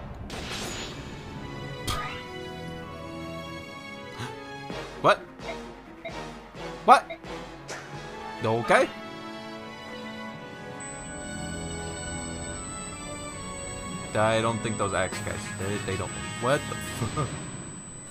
think those axe guys. They, they don't. What the